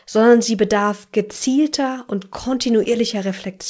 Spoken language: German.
sondern sie bedarf gezielter und kontinuierlicher Reflexion